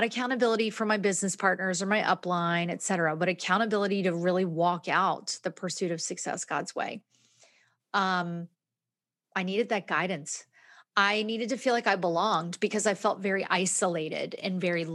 accountability for my business partners or my upline, et cetera, but accountability to really walk out the pursuit of success God's way. Um, I needed that guidance. I needed to feel like I belonged because I felt very isolated and very